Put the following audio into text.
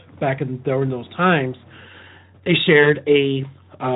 back in during those times they shared a uh,